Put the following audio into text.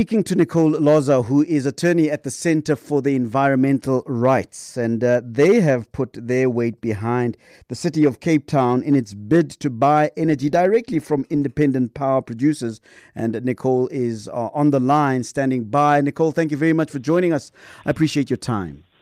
to Nicole Loser, who is attorney at the Center for the Environmental Rights, and uh, they have put their weight behind the city of Cape Town in its bid to buy energy directly from independent power producers. And Nicole is uh, on the line, standing by. Nicole, thank you very much for joining us. I appreciate your time.